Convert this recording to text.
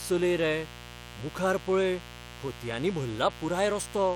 चलय रे. मुखार पळय हतयांनी भल्ला पुराय रस्तो.